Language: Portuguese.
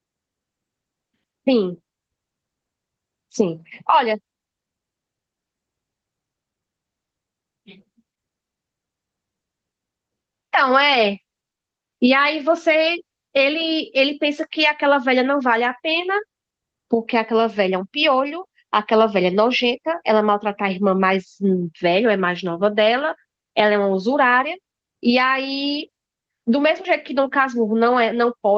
Sim, sim. Olha, então é. E aí você, ele, ele pensa que aquela velha não vale a pena, porque aquela velha é um piolho, aquela velha é nojenta, ela maltrata a irmã mais hum, velha, ou é mais nova dela, ela é uma usurária. E aí Do mesmo jeito que Dom Casmurro não é, não pode,